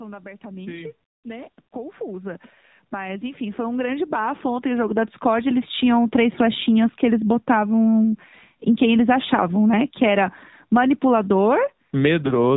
falando abertamente, Sim. né, confusa. Mas, enfim, foi um grande bafo. Ontem, no jogo da Discord, eles tinham três flechinhas que eles botavam em quem eles achavam, né? Que era manipulador... Medroso.